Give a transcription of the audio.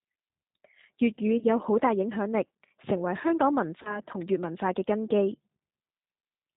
粵語有好大影響力，成為香港文化同粵文化嘅根基